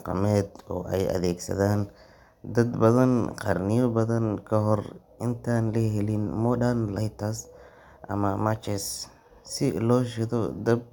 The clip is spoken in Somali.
dhaqameed oo ay adeegsadeen dad badan qarniyo badan kahor intaan la helin modern lighters ama matches. Si loo shido dab